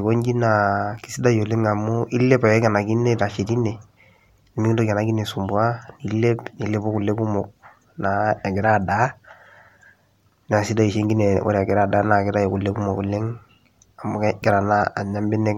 aikonji nilep itashe tine nemikingil enakine aisumbua nilep nilepu kule kumok egira adaa naisidai oshi enkine ore egira adaa amu kegira anya mbenek